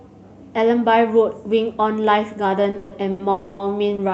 Allenby Road Wing On Life Garden and Moulmein